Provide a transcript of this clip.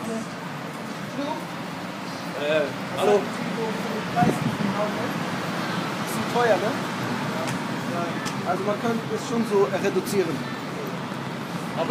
komm her. Äh, hallo. Das ist teuer, ne? Also man könnte es schon so reduzieren.